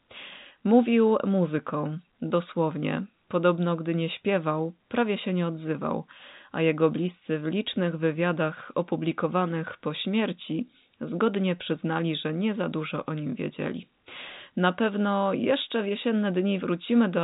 Mówił muzyką, dosłownie. Podobno, gdy nie śpiewał, prawie się nie odzywał, a jego bliscy w licznych wywiadach opublikowanych po śmierci Zgodnie przyznali, że nie za dużo o nim wiedzieli. Na pewno jeszcze w jesienne dni wrócimy do